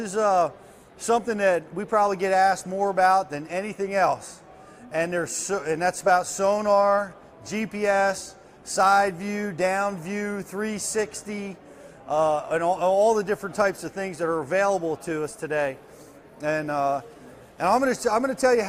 is uh, something that we probably get asked more about than anything else, and, there's so, and that's about sonar, GPS, side view, down view, 360, uh, and all, all, the different types of things that are available to us today. And uh, and I'm going to I'm going to tell you